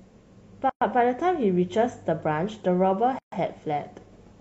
but by the time he reaches the branch the robber had fled